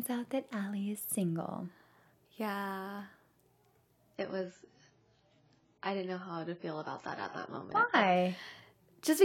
out that Aly is single. Yeah. It was. I didn't know how to feel about that at that moment. Why? Just